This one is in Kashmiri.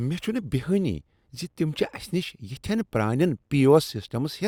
مےٚ چھنہٕ بیہانٕے ز تم چھ اسہ نش یتھین پرٛانین پی او ایس سسٹم